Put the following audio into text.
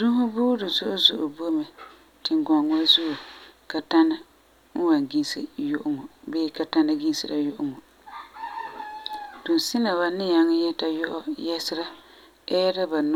dunsi buuri zo'e zo'e boi mɛ tingɔŋɔ wa zuo ka tãna n wan gise yu'uŋɔ bii ka tãna gisera yu'uŋɔ. Duunsina wa ni nyɛta yɔ'ɔ yɛsera ɛɛra ba